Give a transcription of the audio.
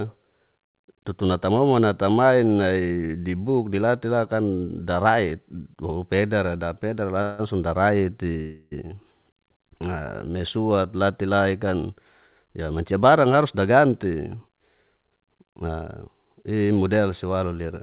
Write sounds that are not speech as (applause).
tutu natamoman natamain nai di buk di latela kan darai bo da pedara lnglung darait'i ni sut latela i'kan ya mancia barang'a harus daganti (noise) imodel si walu lira.